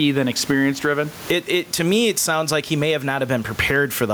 than experience driven. It it to me it sounds like he may have not have been prepared for the